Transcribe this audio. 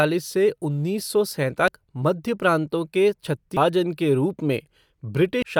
से उन्नीस सौ सैंतालीस तक मध्य प्राँतों के छत्तीसगढ़ विभाजन के रूप में ब्रिटिश